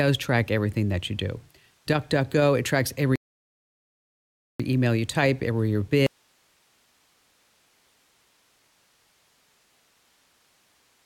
does track everything that you do. DuckDuckGo, it tracks every email you type, everywhere you've been,